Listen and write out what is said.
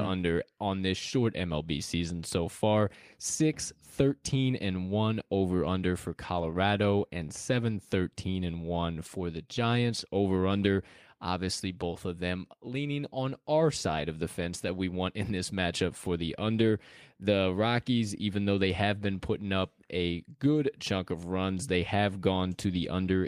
mm-hmm. under on this short MLB season so far. 6 13 and 1 over under for Colorado, and 7 13 and 1 for the Giants over under. Obviously, both of them leaning on our side of the fence that we want in this matchup for the under. The Rockies, even though they have been putting up a good chunk of runs, they have gone to the under